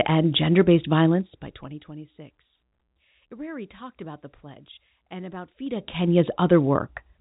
to end gender based violence by 2026. Ireri talked about the pledge and about FIDA Kenya's other work